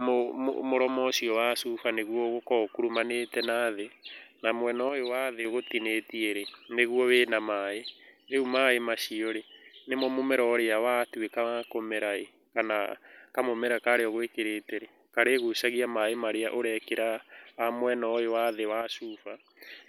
mũromo ũcio wa cuba nĩguo ũgũkorwo ũkurumanĩte nathĩ na mwena ũyũ wa thĩ ũgũtinĩtie-rĩ nĩguo wĩ na maaĩ, rĩu maaĩ macio-rĩ nĩmo mũmera ũrĩa watuĩka wa kũmera ĩ kana kamũmera karĩa ũgũĩkĩrĩte karĩgũcagia maaĩ marĩa ũrekĩra mwena ũyũ wa thĩ wa cuba,